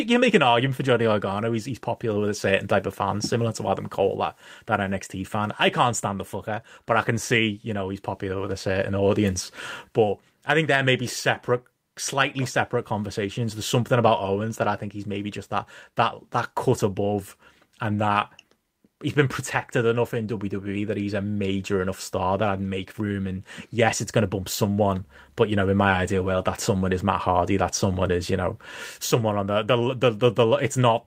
you make an argument for Johnny Gargano. He's he's popular with a certain type of fan, similar to Adam Cole, that that NXT fan. I can't stand the fucker, but I can see you know he's popular with a certain audience. But I think there may be separate slightly separate conversations. There's something about Owens that I think he's maybe just that that that cut above and that he's been protected enough in WWE that he's a major enough star that I'd make room. And yes, it's going to bump someone, but you know, in my ideal world, that someone is Matt Hardy. That someone is you know, someone on the the the, the, the it's not